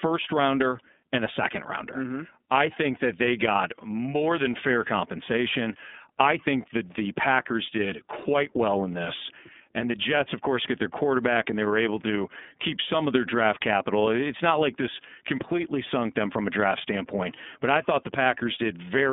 first rounder and a second rounder. Mm-hmm. I think that they got more than fair compensation. I think that the Packers did quite well in this. And the Jets, of course, get their quarterback and they were able to keep some of their draft capital. It's not like this completely sunk them from a draft standpoint, but I thought the Packers did very